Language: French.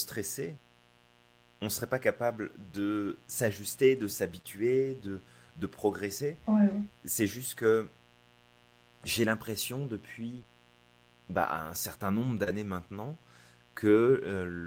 stresser, on ne serait pas capable de s'ajuster, de s'habituer, de, de progresser. C'est juste que j'ai l'impression depuis bah, un certain nombre d'années maintenant que le,